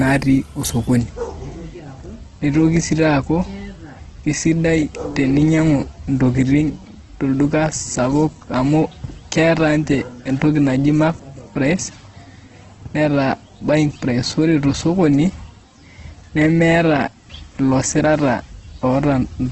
inatii osokoni Nitoki sii taa aku esidai eninyang'u intokiting tolduka sapuk amu keeta ninche entoki naji markedprice neeta buyingprice ore tosokoni nemeeta ilo sirata oota